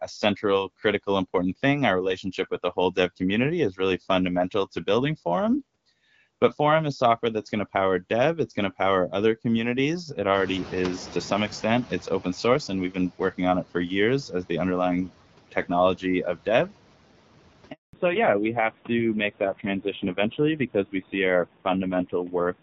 a central, critical, important thing. Our relationship with the whole dev community is really fundamental to building Forem. But Forem is software that's going to power dev, it's going to power other communities. It already is to some extent. It's open source, and we've been working on it for years as the underlying technology of dev. so, yeah, we have to make that transition eventually because we see our fundamental work